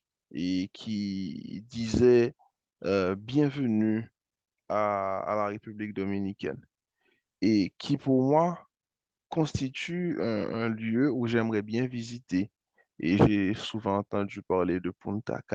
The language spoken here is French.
et qui disait euh, Bienvenue à, à la République dominicaine et qui pour moi constitue un, un lieu où j'aimerais bien visiter. Et j'ai souvent entendu parler de Punta